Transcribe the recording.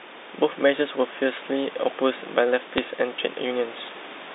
both measures were fiercely opposed by leftists and trade unions